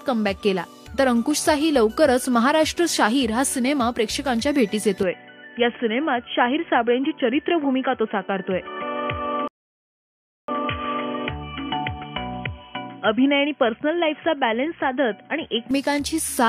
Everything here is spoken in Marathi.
कमबॅक केला तर अंकुशचाही लवकरच महाराष्ट्र शाहीर हा सिनेमा प्रेक्षकांच्या भेटीस येतोय या सिनेमात शाहीर साबळेंची चरित्र भूमिका तो साकारतोय अभिनय आणि पर्सनल लाईफचा बॅलन्स साधत आणि एकमेकांची साथ